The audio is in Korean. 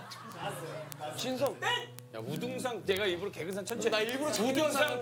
진성. 땡! 네. 야, 우등상 제가 일부러 개근상 천천히 나 일부러 우등상